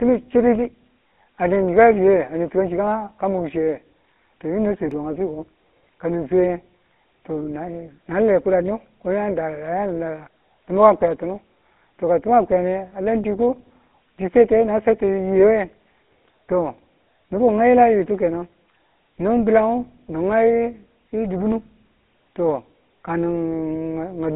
ti̱mi̱ chididi aneni ka yafiye we ane ti kachi ka miku shiyewe to yinu na swedu we a fiko kani swenge to na le kudaniyu ko yani da yani da ti̱mi̱ ki̱kuyatunu to ka ti̱mi̱ a kuyange alam dii ko di swete na chati yiye to nibu ki ngau yilaritu kenan ni̱n bi̱langu ngu ni ngau di̱bini to ka ni ngau di̱binu na to ka ni ngau